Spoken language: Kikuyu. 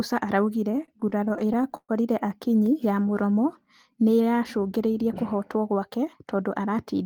Musa araugire guraro ĩrakorire akinyi ya mũromo nĩyacangĩire kũhotwo gwake tũndũ aratindire